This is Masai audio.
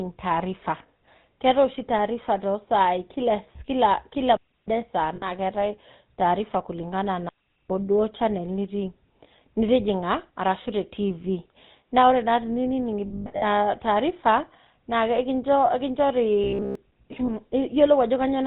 taarifa. keetae oshi taarifa too saai kila esaa keetae taarifa kulingana na o duo channel nitii nitijing'a arashu, te TV naa ore pinining taarifa niyiolou ajo kainyio